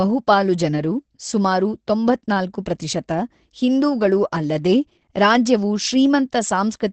ಬಹುಪಾಲು ಜನರು (ಸುಮಾರು ತೊಂಬತ್ತ್ನಾಲ್ಕು ಪ್ರತಿಶತ) ಹಿಂದೂಗಳು ಅಲ್ಲದೇ ರಾಜ್ಯವು ಶ್ರೀಮಂತ ಸಾಂಸ್ಕೃತಿಕ